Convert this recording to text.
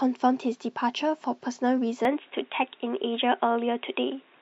confirmed his departure for personal reasons to tech in Asia earlier today